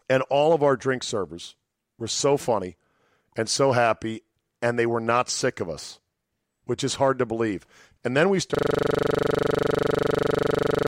And all of our drink servers were so funny and so happy, and they were not sick of us, which is hard to believe. And then we start